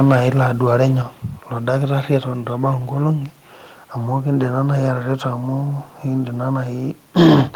naaji ilo aaduare nyoo oldakitari eton eitu ebau inkolong'i amu kindim naaji atareto amu